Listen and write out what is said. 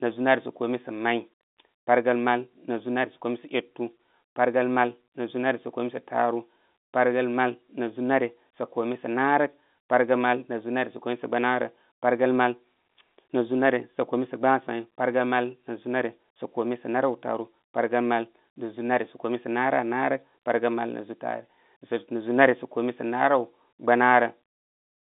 nə' zūū nare sa kome sa may pargəl mal nə' zūū nare sa komesa etu. k pargəe mal nə' zūū nare sa kome sa taaru, kargəl mal nə' zūū nare sa kome sa narək, paw gəl mal nə' zūū nare sa kome sa gbamaarə, pawgəl mal nə' zūū' nare sa kome sa gbasa may, pargəl mal nə zūū nare sa kome sa naraw taaru, pargəl mal nə' zūū nare sa kome sa naranarək, pargəl mal nə'zūū taaro nə nare sa kome sa naraw gbaraarə.